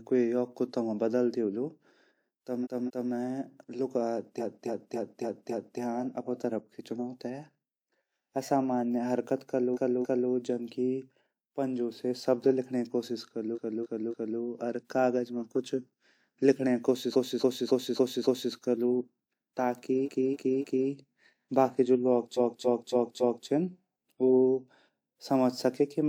क्वे योक कुत्ता मा बदल दयोलू ता मैं लुका ध्यान अपरी तरफ खींचंडो ते आसामान्य हरकत करलु जन की पंजू से शब्द लिखंडे कोशिश करलू अर कागज़ मा कुछ लिखंडे कोशिश करलू ताकि बाकी जु ल्वॉक छिन उ समझ सके की